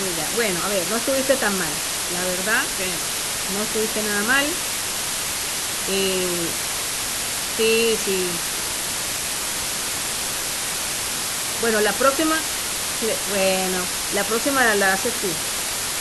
amiga. Bueno, a ver, no estuviste tan mal. La verdad que no estuviste nada mal. Eh, sí, sí. Bueno, la próxima, cle- bueno, la próxima la, la haces tú